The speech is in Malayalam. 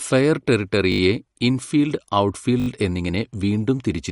ഫെയർ ടെറിട്ടറിയെ 'ഇൻഫീൽഡ്', 'ഔട്ട്ഫീൽഡ്' എന്നിങ്ങനെ വീണ്ടും തിരിച്ചിരിക്കുന്നു.